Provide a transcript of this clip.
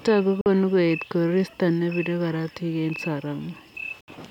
Nitok kokonuu koet koristoo nepiree korotik eng soromok.